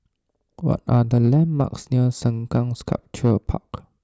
what are the landmarks near Sengkang Sculpture Park